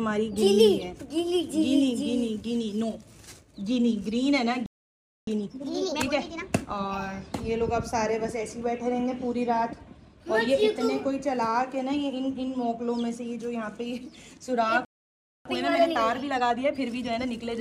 हमारी गिनी है गिनी गिनी गिनी नो गिनी ग्रीन है ना गिनी ठीक है और ये लोग अब सारे बस ऐसे ही बैठे रहेंगे पूरी रात और ये इतने कोई चला के ना ये इन इन मोकलों में से ये जो यहाँ पे सुराख हुए ना मैंने तार भी लगा दी है फिर भी जो है ना निकले